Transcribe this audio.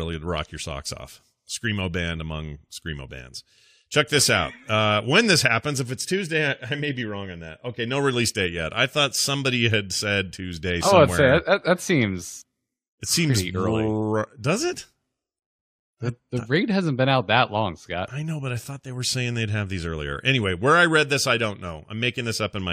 really rock your socks off. Screamo band among screamo bands. Check this out. Uh, when this happens, if it's Tuesday, I, I, may be wrong on that. Okay, no release date yet. I thought somebody had said Tuesday oh, uh, somewhere. Oh, that, that, that seems. It seems early. R- does it? The, the raid hasn't been out that long, Scott. I know, but I thought they were saying they'd have these earlier. Anyway, where I read this, I don't know. I'm making this up in my